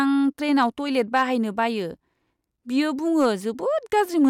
आं ट्रेनआव टयलेट बाहायनो बायो, बियो बुङो, "जोबोद गाज्रि